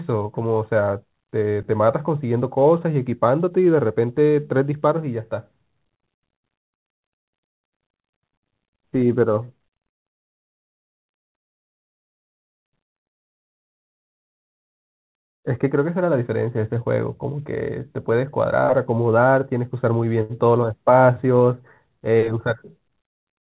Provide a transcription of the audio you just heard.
eso, como, o sea, te, te matas consiguiendo cosas y equipándote y de repente tres disparos y ya está. Sí, pero es que creo que esa era la diferencia de ese juego, como que te puedes cuadrar, acomodar, tienes que usar muy bien todos los espacios, eh, usar